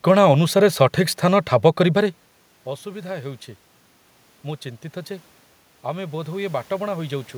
ଠିକଣା ଅନୁସାରେ ସଠିକ୍ ସ୍ଥାନ ଠାବ କରିବାରେ ଅସୁବିଧା ହେଉଛି। ମୁଁ ଚିନ୍ତିତ ଯେ ଆମେ ବୋଧହୁଏ ବାଟବଣା ହୋଇଯାଉଛୁ।